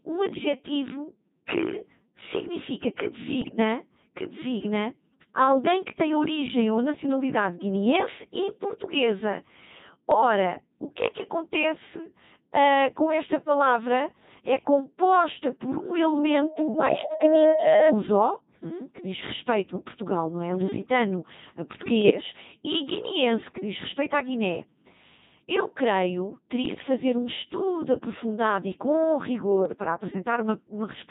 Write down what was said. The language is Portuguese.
um adjetivo que significa, que designa, que designa alguém que tem origem ou nacionalidade guineense e portuguesa. Ora, o que é que acontece uh, com esta palavra? É composta por um elemento mais pequenino que é luso, hum. que diz respeito a Portugal, não é? Hum. Lusitano, ah, português, e guineense, que diz respeito à Guiné. Eu creio, teria de fazer um estudo aprofundado e com rigor para apresentar uma, uma